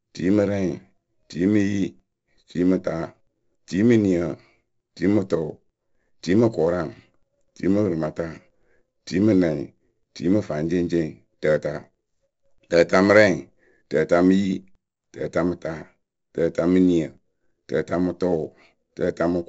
tiyi mɨ rɛŋ, tiyi mɨ yi, tiyi mɨ ta, tiyi mɨ niǝ, tiyi mɨ tʊʊ, tiyi mɨ kʊra, tiyi mɨ pǝrɩmata, tiyi mɨ nɛŋ, tiyi mɨ faŋceŋceŋ, tǝta, tǝta mɨ rɛŋ, tǝta mɨ yi, tǝta mɨ ta, tǝta mɨ niǝ, tǝta mɨ tʊʊ, tǝta mɨ